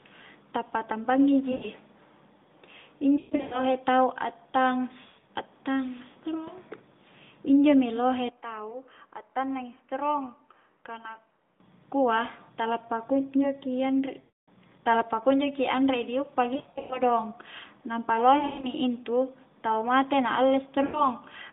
ta patambangngi ji injomi lohe tau a'tangs-a'tangs injomi lohe tau a'tannangi setrong ka nakua tala pakunjo ki anre-tala pakunjoki anre di uppa gitte kodong nampa lohe mi intu tau mate na alle setrong,